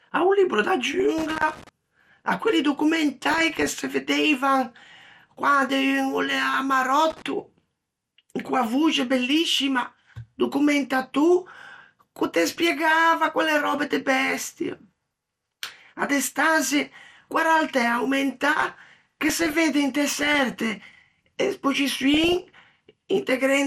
A-o Libbro da Jungla, à quelli documentäi che se veddeivan quande un o l'ea maròtto, co-a voxe belliscima do commentatô che o te spiegava quelle röbe de bestie; à de stançie con a realtæ aumentâ che se vedde inte çerte espoxiçioin inte grendi